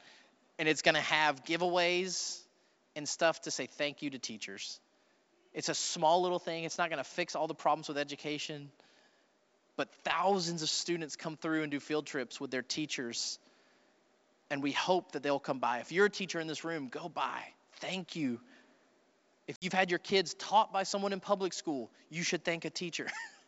And it's going to have giveaways and stuff to say thank you to teachers. It's a small little thing. It's not going to fix all the problems with education. But thousands of students come through and do field trips with their teachers. And we hope that they'll come by. If you're a teacher in this room, go by. Thank you if you've had your kids taught by someone in public school, you should thank a teacher.